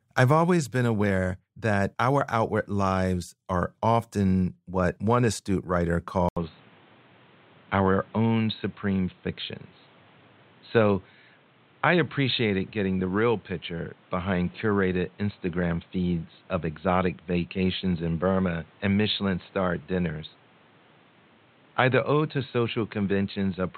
I've always been aware that our outward lives are often what one astute writer calls our own supreme fictions. So I appreciated getting the real picture behind curated Instagram feeds of exotic vacations in Burma and Michelin star dinners. Either owed to social conventions of